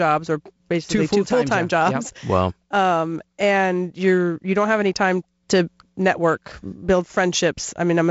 jobs or basically 2 full-time, two full-time jobs. Yep. Wow. Um, and you're, you don't have any time to network, build friendships. I mean, I'm